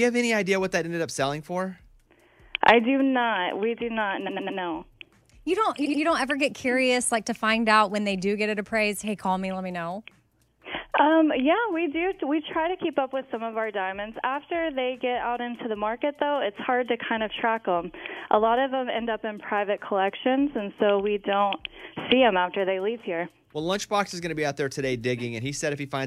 you have any idea what that ended up selling for? I do not. We do not know. You don't. You don't ever get curious, like to find out when they do get it appraised. Hey, call me. Let me know. Um, yeah, we do. We try to keep up with some of our diamonds. After they get out into the market, though, it's hard to kind of track them. A lot of them end up in private collections, and so we don't see them after they leave here. Well, Lunchbox is going to be out there today digging, and he said if he finds